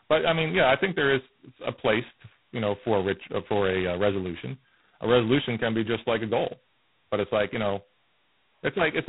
But I mean, yeah, I think there is a place, to, you know, for a rich uh, for a uh, resolution. A resolution can be just like a goal, but it's like you know it's like it's